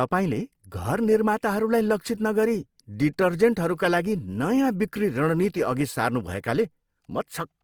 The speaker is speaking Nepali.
तपाईँले घर निर्माताहरूलाई लक्षित नगरी डिटर्जेन्टहरूका लागि नयाँ बिक्री रणनीति अघि सार्नु भएकाले म छक्क